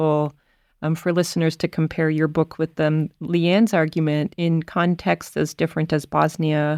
um, for listeners to compare your book with them, Lee Ann's argument in contexts as different as Bosnia,